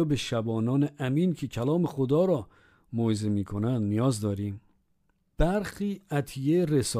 به شبانان امین که کلام خدا را موعظه می کنند نیاز داریم؟ برخی عطیه رسالت